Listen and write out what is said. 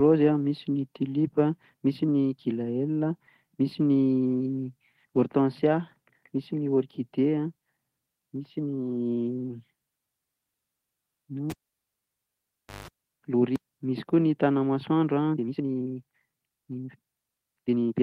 rozy an, misy ny tulipe an, misy ny gilaela, misy ny ortensia, misy ny orkide an, misy ny, lôri- misy koa ny tanamasoandro an, dia misy ny, dia ny benja.